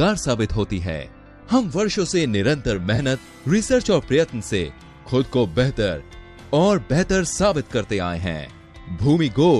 साबित होती है हम वर्षों से निरंतर मेहनत रिसर्च और प्रयत्न से खुद को बेहतर और बेहतर साबित करते आए हैं भूमि गोड